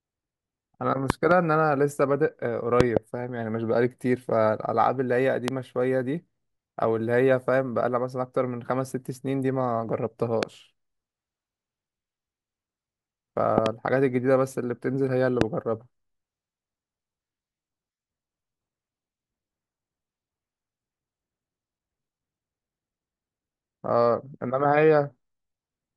انا المشكله ان انا لسه بادئ آه، قريب فاهم يعني مش بقالي كتير فالالعاب اللي هي قديمه شويه دي او اللي هي فاهم بقالها مثلا اكتر من خمس ست سنين دي ما جربتهاش فالحاجات الجديده بس اللي بتنزل هي اللي بجربها اه انما هي